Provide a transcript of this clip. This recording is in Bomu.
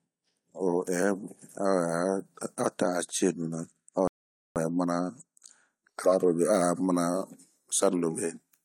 o ɛnh a ota bɛ cio nina ao bɛ mana ararobe ao bɛ mana sanirobe.